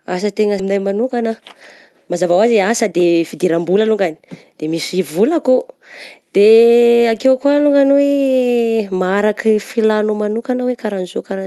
Asa tegna aminay manokagna, mazava asa de fidiram-bola longany, de misy vola akao, de akeo koa longany hoe maharaka ny filanao manokagna hoe karazao